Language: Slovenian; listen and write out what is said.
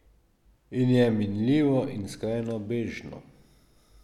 In je minljivo in skrajno bežno.